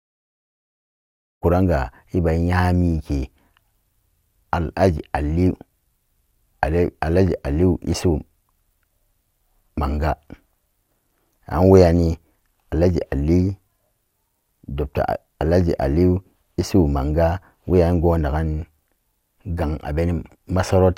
an wee ba bukuranga eba i'nya mike alaji aliyu isuhu manga an weyanni alaji ali dr. Alaji aliyu isuhu manga wayan go'on nagan gang abeni masarutan